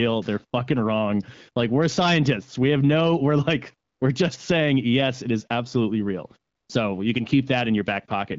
real, they're fucking wrong. Like we're scientists. We have no. We're like we're just saying yes, it is absolutely real. So you can keep that in your back pocket and